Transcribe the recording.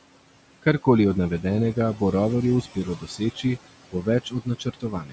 Karkoli od navedenega bo roverju uspelo doseči, bo več od načrtovanega.